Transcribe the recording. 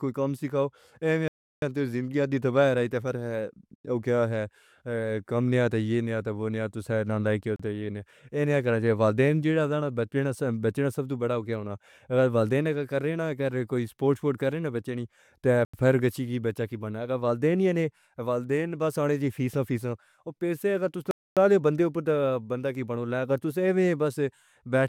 کوئی کام سیکھاؤ ایویں تیری زندگیاں دی تباہ رہی اے پھر ہے او کیا ہے ہے کم نیا ہے تیں یے نیا تیں وہ نیا تو سارے نال لائیک ہیں تیں یے نیا کرنا چاہیے والدین جیڑا دا نا بچے نا سب بچنے سب تو بڑا ہو گیا ہونا اگر والدین اگر کریں نا گھر کوئی سپورٹ سپورٹ کریں نا بچے نہیں تیں پھر کچی کی بچی کی بنانا ہے والدین یہ نہیں ہیں والدین بس آنے جی فیسوں فیسوں او پیسوں اگر تو سلا لیو بندے اوپر تا بندہ کی بنو لایا اگر توس ایویں بس بیٹھے